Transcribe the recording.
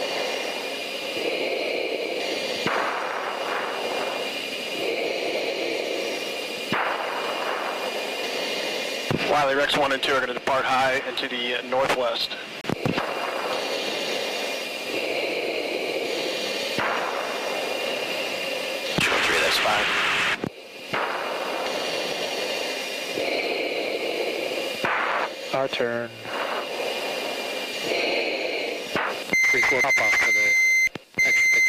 Wiley, Rex 1 and 2 are going to depart high into the uh, northwest. Two three, that's fine. Our turn. Three quarter off today.